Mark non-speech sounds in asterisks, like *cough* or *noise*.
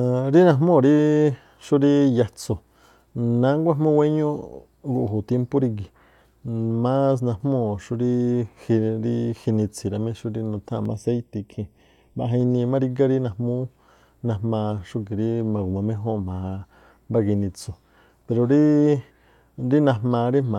Ann- rí najmúu̱ ríí xurí yatsu̱, nánguá ejmúú wéñúúꞌ gu̱ꞌju̱ tiémpú más najmúu̱ rí *hesitation* jinitsi̱ rá mí xúrí nutháa̱n má aseíti̱ ikhii̱n, mbaꞌjiin inii má rígá rí najmúú najmaa xúgi̱ rí magu̱ma méjúúnꞌ jma̱a mbá ginitsu pero ríí najmaa jma̱a